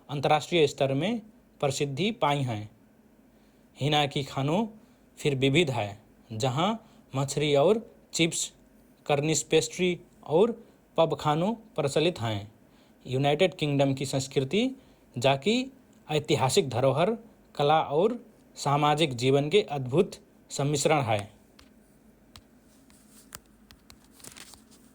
अन्तर्राष्ट्रिय स्तरमे प्रसिद्धि पाइँ हएँ । हिनाकि खानु फिर विविध हए, जहाँ मछरी और चिप्स, कर्निश पेस्ट्रि, और पब खानु प्रचलित हएँ । युनाइटेड किंगडमकि संस्कृति जाकि ऐतिहासिक धरोहर, कला और सामाजिक जीवनके अद्भुत समिश्रण हए